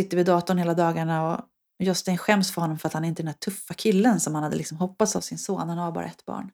sitter vid datorn hela dagarna och och Justin skäms för honom för att han inte är den där tuffa killen som han hade liksom hoppats av sin son. Han har bara ett barn.